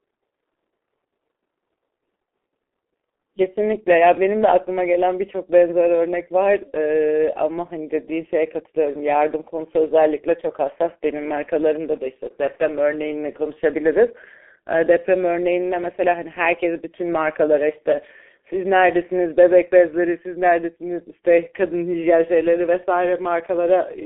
Kesinlikle ya benim de aklıma gelen birçok benzer örnek var Ee, ama hani dediğin şeye katılıyorum yardım konusu özellikle çok hassas benim markalarımda da işte deprem örneğini konuşabiliriz Ee, deprem örneğinde mesela hani herkes bütün markalara işte siz neredesiniz bebek bezleri siz neredesiniz işte kadın hijyen şeyleri vesaire markalara e,